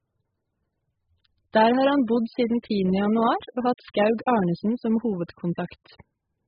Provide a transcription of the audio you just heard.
Der har han bodd siden 10. januar og hatt Skaug Arnesen som hovedkontakt.